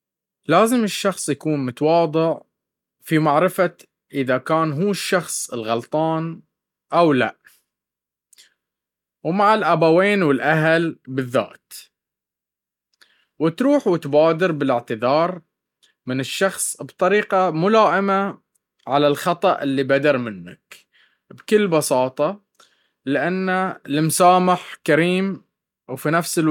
لازم الشخص يكون متواضع في معرفة ما اذا كان هو الشخص الغلطان ام لا ومعا الأبويين والأهل بالذات, وتروح وتبادر بالاعتذار من الشخص بطريقة ملائمة على الخطء اللي بدر منك بكل بساطة.